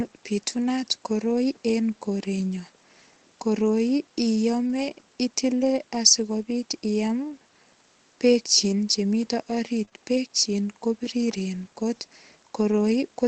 Bitunat koroi eng korenyun, koroi iame itile asikobit iam bekchik chemiten orit, bekchik kobiriren, koroi